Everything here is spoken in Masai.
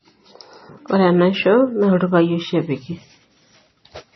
Ore enaisho naa iltupai oshi epiki.